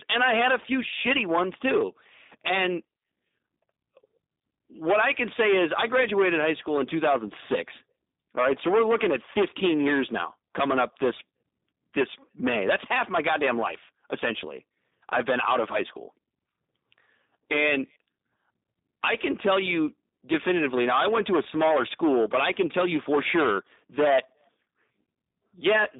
and I had a few shitty ones too. And what I can say is, I graduated high school in 2006 all right. So we're looking at 15 years now coming up this this May. That's half my goddamn life, essentially. I've been out of high school. And I can tell you definitively. Now I went to a smaller school, but I can tell you for sure that yeah,